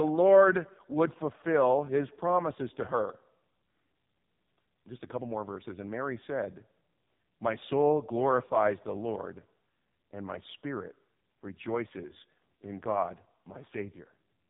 Lord would fulfill his promises to her. Just a couple more verses. And Mary said, My soul glorifies the Lord and my spirit rejoices in God, my Savior.